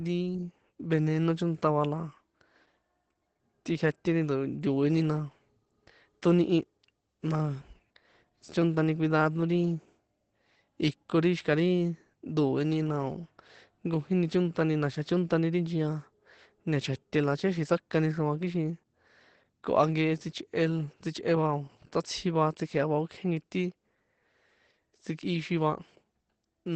ti veneno chónta va, la tikjiate ri ndo̱ ntoeni, na tonihi na chontani cuidado ri iko ri xika ri ndo̱eni na, o̱ nkojíni chóntani na̱xa̱ chóntani ri nchia ntachja̱te la ticháxi̱n tsjakani xro̱a̱n kixin koha nkehe sichꞌe, sichꞌe va o̱ sátsji va tsikjea va okje nketin tsikꞌixin va,